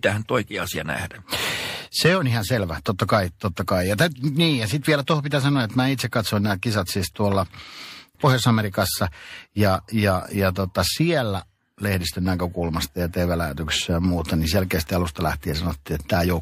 pitäähän toikin asia nähdä. Se on ihan selvä, totta kai, totta kai. Ja, niin, ja sitten vielä tuohon pitää sanoa, että mä itse katsoin nämä kisat siis tuolla Pohjois-Amerikassa ja, ja, ja tota, siellä lehdistön näkökulmasta ja TV-lähetyksessä ja muuta, niin selkeästi alusta lähtien sanottiin, että tämä